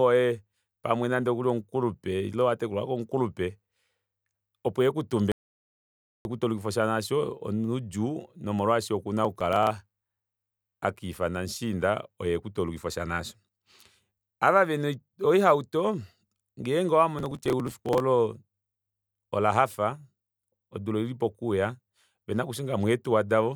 woye pamwe nande omukulupe ile watekulwa komukulupe opo ekutumbe okutaulukife oshana aasho onoudjuu nomolwaasho okuna okukala akaifana mushiinda oye ekutaulukife oshana aasho ava vena oihauto ngenge owamono kutya eulu fiku oolo olahafa odula oili pokuuya ovena okushingamo eetuwa davo